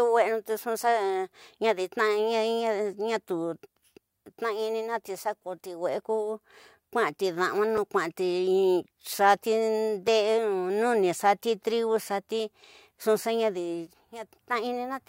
wexenu nxu xa ñadi tnaininu ina ña ñu, tnainina xa kati, wexe ko knxati ndeliñanu knxati, xati ndexe nu nuni, xati tri ñu, xati nxu xa ñadi tnaininati.